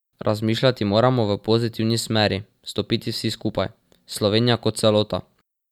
Razmišljati moramo v pozitivni smeri, stopiti vsi skupaj, Slovenija kot celota.